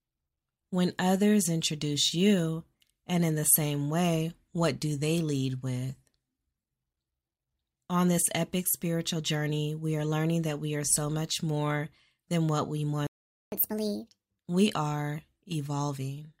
When others introduce you, and in the same way, what do they lead with? On this epic spiritual journey, we are learning that we are so much more than what we once believed. We are evolving.